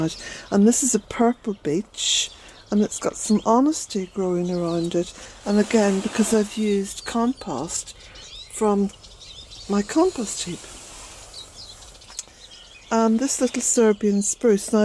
out and this is a purple beech and it's got some honesty growing around it and again because I've used compost from my compost heap and um, this little Serbian spruce now